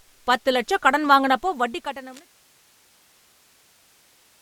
பத்து லட்சம் கடன் வாங்குனப்போ , வட்டி கட்டணும்ன்னு தெரியல ! ஒழுங்கா வட்டி கட்டு.